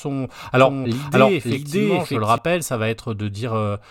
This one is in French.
son Alors l'idée effectivement, je le rappelle, ça va être de dire euh,